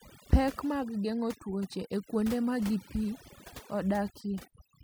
Pek mag geng'o tuoche e kuonde ma gi odakie.